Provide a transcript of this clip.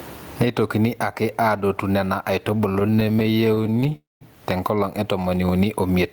Neitokini ake aadotu Nena aitubulu nemeyieuni te nkolong e tomoniuni omiet.